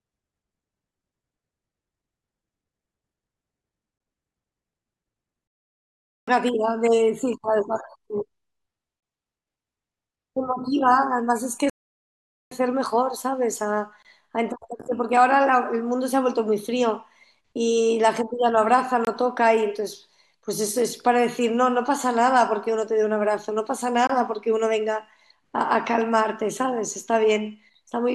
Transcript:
educativa, de, sí, claro, claro, emotiva. Además es que crecer mejor, ¿sabes? A, a entenderse, porque ahora la- el mundo se ha vuelto muy frío y la gente ya no abraza, no toca y entonces, pues eso es para decir, no, no pasa nada porque uno te dé un abrazo, no pasa nada porque uno venga a, a calmarte, ¿sabes? Está bien, está muy